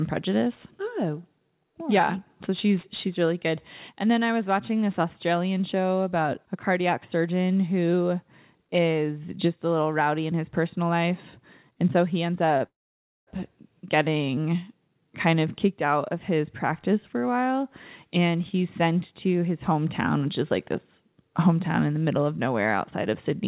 and Prejudice. Oh, Right. Yeah. So she's she's really good. And then I was watching this Australian show about a cardiac surgeon who is just a little rowdy in his personal life. And so he ends up getting kind of kicked out of his practice for a while and he's sent to his hometown, which is like this hometown in the middle of nowhere outside of Sydney